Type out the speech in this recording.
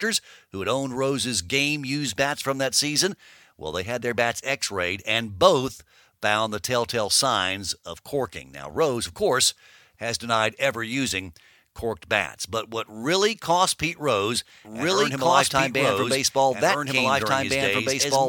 who had owned Rose's game used bats from that season, well, they had their bats x rayed and both found the telltale signs of corking. Now, Rose, of course, has denied ever using corked bats. But what really cost Pete Rose and earned him a lifetime ban from baseball, that came during his days as